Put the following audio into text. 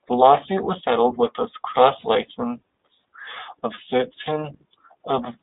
The lawsuit was settled with a cross-license of certain of